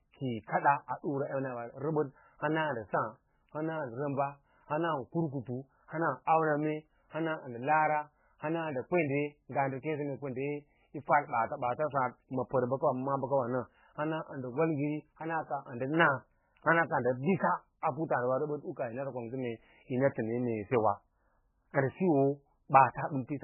kiyi kada a dura emnara ɓa rəɓəd hana ndə sǎǎ hana ndə ramba hanan karkutu, hanan auna̍me, hanan lara hanan ndə kwehɗe ngaa ndə keẽ mee kwende yi fəd ɓaats-ɓaatan sǎǎd ma pər bəkawa ma mala bəkawa nə hana ka ndə gwalgire hanah na hana kanbiss a puttǎǎɗiwa u kaah yi nasə kwangto mee yise wa ə ndə siyo ɓaata pidas